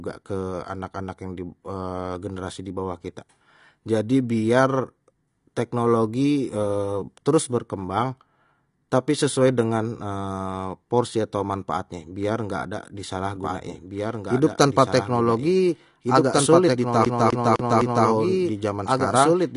juga ke anak-anak yang generasi di bawah kita jadi biar teknologi uh terus berkembang, tapi sesuai dengan uh porsi atau manfaatnye biar nggak ada disalah gunain hidup tanpa teknologi agak sulit di tahun di zaman sekarang